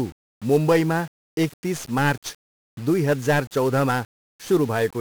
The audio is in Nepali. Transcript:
मुम्बईमा एकतिस मार्च दुई हजार चौधमा सुरु भएको